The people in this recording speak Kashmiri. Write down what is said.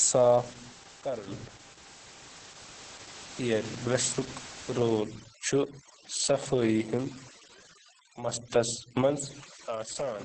صاف کرُن